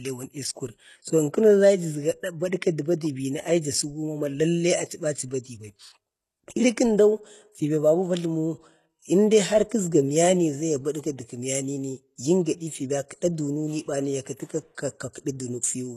bilaiwun uskur znkəno yaye ai jasga barka badi bina ai jasəgə ai achi badi bai, iri kəndau fiba babu a jlumu indai har kəsga məyani za yabadə də məyani ni yim gaiya ka fiba kəda dununi ya kəti ka kadi dunuk fiu,